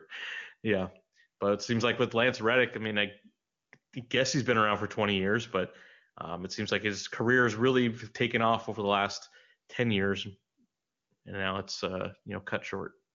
yeah. But it seems like with Lance Reddick, I mean, I guess he's been around for 20 years, but um, it seems like his career has really taken off over the last 10 years. And now it's, uh, you know, cut short.